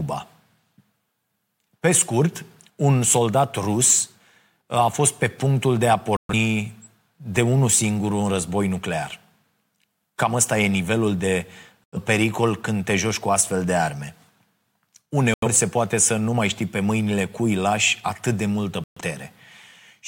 Cuba. Pe scurt, un soldat rus uh, a fost pe punctul de a porni de unul singur un război nuclear. Cam ăsta e nivelul de pericol când te joci cu astfel de arme. Uneori se poate să nu mai știi pe mâinile cui lași atât de multă putere.